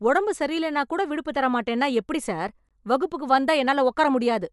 உடம்பு சரியில்லேன்னா கூட விடுப்பு தர மாட்டேன்னா எப்படி சார்? வகுப்புக்கு வந்தா என்னால உட்கார முடியாது.